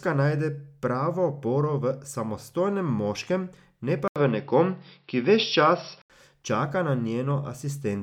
najde pravo oporo v samostojnem moškem, ne pa v nekom, ki ves čas čaka na njeno asistenco.